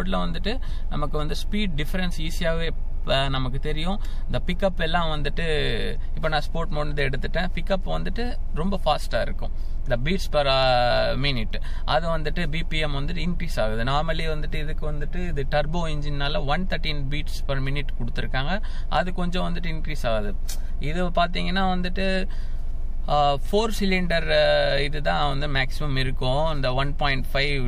மோடில் வந்துட்டு நமக்கு வந்து ஸ்பீட் டிஃப்ரென்ஸ் ஈஸியாகவே இப்போ நமக்கு தெரியும் இந்த பிக்கப் எல்லாம் வந்துட்டு இப்போ நான் ஸ்போர்ட் வந்து எடுத்துட்டேன் பிக்கப் வந்துட்டு ரொம்ப ஃபாஸ்ட்டாக இருக்கும் இந்த பீட்ஸ் பர் மினிட் அது வந்துட்டு பிபிஎம் வந்துட்டு இன்க்ரீஸ் ஆகுது நார்மலி வந்துட்டு இதுக்கு வந்துட்டு இது டர்போ இன்ஜின்னால one thirteen beats per minute கொடுத்துருக்காங்க அது கொஞ்சம் வந்துட்டு இன்க்ரீஸ் ஆகுது இது பார்த்தீங்கன்னா வந்துட்டு ஃபோர் சிலிண்டர் இது தான் வந்து மேக்ஸிமம் இருக்கும் இந்த ஒன் பாயிண்ட் ஃபைவ்